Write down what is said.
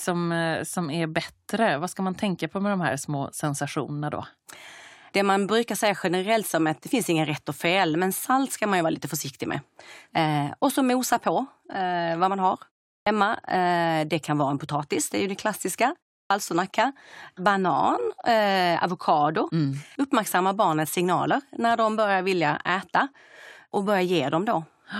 som, eh, som är bättre? Vad ska man tänka på med de här små sensationerna då? Det man brukar säga generellt som att det finns inga rätt och fel, men salt ska man ju vara lite försiktig med. Eh, och så mosa på eh, vad man har hemma. Eh, det kan vara en potatis, det är ju det klassiska. Palsternacka. Banan, eh, avokado. Mm. Uppmärksamma barnets signaler när de börjar vilja äta och börja ge dem då.